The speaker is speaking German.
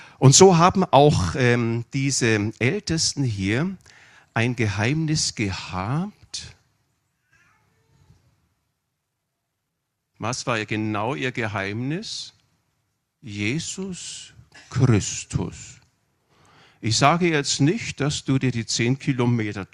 Und so haben auch ähm, diese Ältesten hier ein Geheimnis gehabt. Was war genau ihr Geheimnis? Jesus Christus. Ich sage jetzt nicht, dass du dir die 10 Kilometer